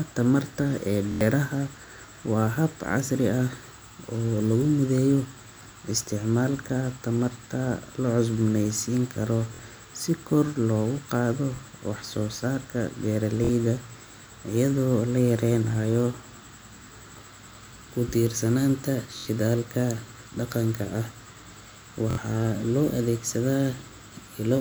tamarta ee beraha waa hab casri ah oo lagu mideeyo isticmaalka tamarta la cusboonaysiin karo si kor loogu qaado wax soo saarka beeraleyda iyadoo la yareynayo ku tiirsanaanta shidaalka dhaqanka ah. Waxaa loo adeegsadaa ilo